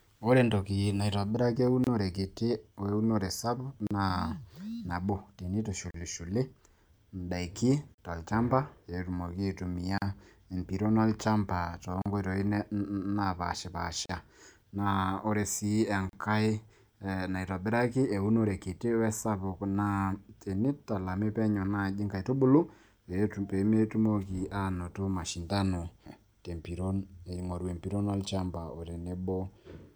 ore entoki naitobiraki eunore ekiti we unore sapuk naa nabo, teneitushulishuli, idaiki tolchampa, pee etumoki aitumia empiron olchampa, aa too nkoitoi naapishipaasha, naa ore sii enkae, naitobiraki eunore kiti we sapuk, naa tenitalami penyo inkaitubulu, pee metumoki aanoto mashindano te mpiron ,ing'oru empiron olchampa.o tenebo